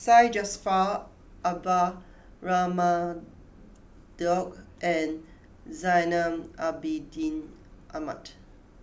Syed Jaafar Albar Raman Daud and Zainal Abidin Ahmad